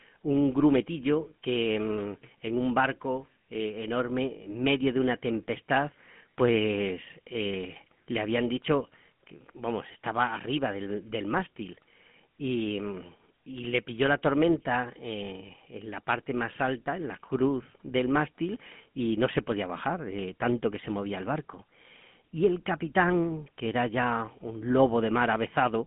mm, un grumetillo que mm, en un barco eh, enorme, en medio de una tempestad, pues eh, le habían dicho, que, vamos, estaba arriba del, mástil y, le pilló la tormenta eh, en la parte más alta, en la cruz del mástil, y no se podía bajar, tanto que se movía el barco. Y el capitán, que era ya un lobo de mar avezado,